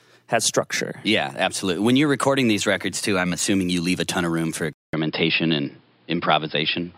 has structure. Yeah, absolutely. When you're recording these records too, I'm assuming you leave a ton of room for experimentation and improvisation.